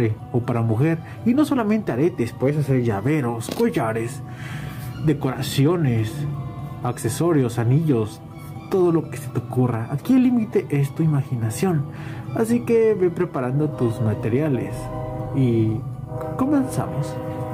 o para mujer. Y no solamente aretes, puedes hacer llaveros, collares, decoraciones, accesorios, anillos, todo lo que se te ocurra. Aquí el límite es tu imaginación. Así que ve preparando tus materiales y comenzamos.